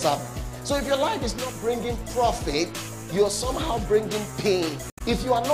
servants. So if your life is not bringing profit, you're somehow bringing pain. If you are